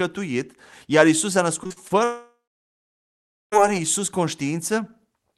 păcătuit, iar Isus a născut fără oare Isus conștiință?